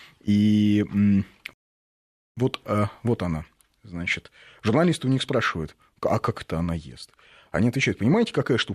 И э, вот, э, вот она, значит, журналисты у них спрашивают, а как это она ест? Они отвечают, понимаете, какая штука?